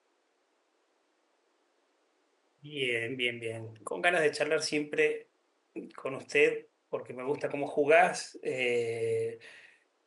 Bien, bien, bien. Con ganas de charlar siempre con usted porque me gusta cómo jugás eh,